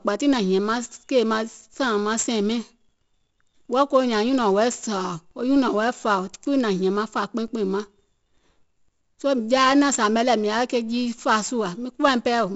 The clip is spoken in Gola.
kpȧkpȧ tiŋ naŋ hìɛ̀ŋ maŋ sȧȧŋ maŋ sɛ̀ìŋ mɛɛ̀ŋ, tiŋ naŋ hìɛ̀ŋ maŋ fȧa kpeiŋ kpèìŋ maŋ, soo mìŋ jaa yɛi naȧŋ sȧȧmɛ mìŋ yaȧ jiifȧa sùȧ, miŋ kuwȧiŋ ɓɛɛ